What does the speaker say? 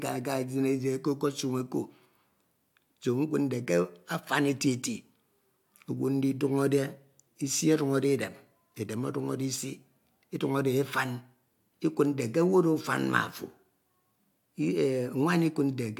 eka, emi ekesuñi emi, eko ekesuñi eko, se o nkud, nte afan eti owu ndiduñote, isi oduno̱de edem, edem, ọdoñọde isi. Oduñọde- e afan, ekud nte ke owu oro afan ma ofo. Nwan ikud nte